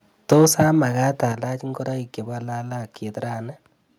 Tos amakat alach ngoraik chebo lalangyet rani?